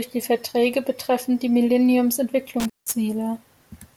die Verträge betreffend die Millenniums-Entwicklungsziele.